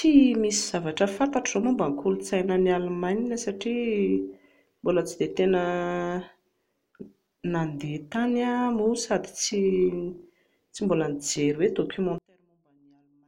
Tsy misy zavatra fantatro izao momba ny kolotsain'i Alemana satria mbola tsy dia tena nandeha tany aho moa sady tsy mbola nijery documentaire momba an'i Alemana